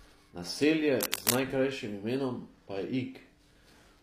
Naselje z najkrajšim imenom pa je Ig.